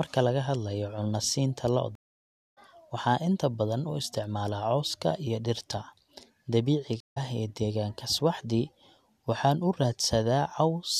Marka laga hadlayo cunno siinta lo'da, waxaan inta badan u isticmaalaa cawska iyo dhirta dabiiciga ah ee deegaanka. Subaxdii, waxaan u soo raadsadaa caws